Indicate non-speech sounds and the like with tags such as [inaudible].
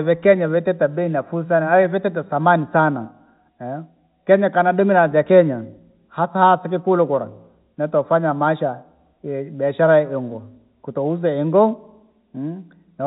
vyakenya vyatite bei nafuu saana haai vya titile thamani saana, [hesitation] kenya koonadamine na jaa kenya, hasa hasa kikuulu kura, netoofanya maishaye ibiashara ya ingo. kootauza ingo! [hesitation]